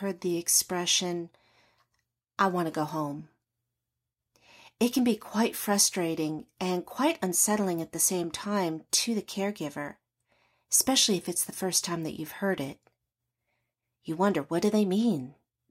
heard the expression, I want to go home. It can be quite frustrating and quite unsettling at the same time to the caregiver, especially if it's the first time that you've heard it. You wonder, what do they mean?